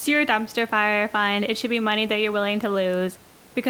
your dumpster fire fund. It should be money that you're willing to lose because